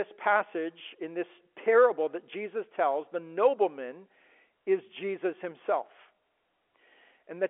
this passage, in this parable that Jesus tells, the nobleman is Jesus himself. And the